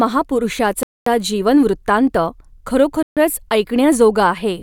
महापुरुषाचा जीवन वृत्तांत खरोखरच ऐकण्याजोगा आहे.